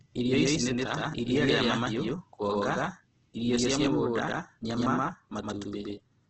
Irio ici nĩ ta: iria rĩa mahiũ, kuonga, irio cia mũgũnda, nyama, matumbĩ